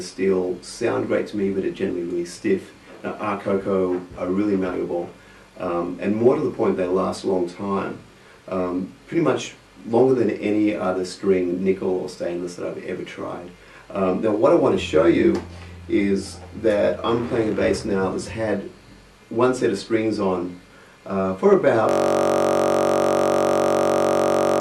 steel sound great to me, but are generally really stiff. Now R.Cocco are really malleable. Um, and more to the point, they last a long time. Um, pretty much longer than any other string, nickel or stainless that I've ever tried. Um, now what I want to show you is that I'm playing a bass now that's had one set of strings on uh, for about, possibly